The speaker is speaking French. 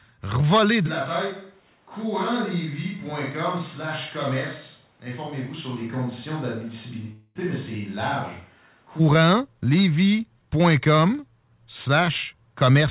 revolé de la tête. courantlevy.com slash commerce. Informez-vous sur les conditions d'admissibilité, mais c'est large. courantlevy.com slash commerce.